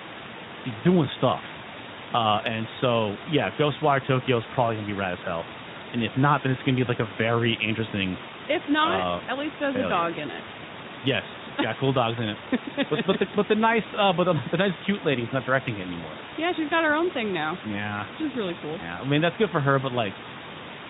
it's doing stuff. Uh, and so yeah, Ghostwire Tokyo is probably gonna be rad as hell. And if not, then it's gonna be like a very interesting. If not, uh, at least it has failure. a dog in it. Yes, it's got cool dogs in it. But but the but the nice uh but the, the, nice cute lady's not directing it anymore. Yeah, she's got her own thing now. Yeah. Which is really cool. Yeah. I mean, that's good for her, but like